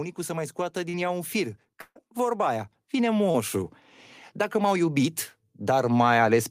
bunicul să mai scoată din ea un fir, că, vorba aia, vine moșu. Dacă m-au iubit, dar mai ales